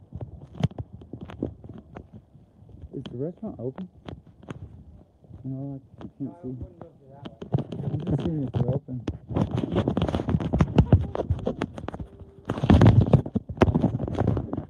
Is the restaurant open? No, I can't no, see. I'm just seeing if they're open.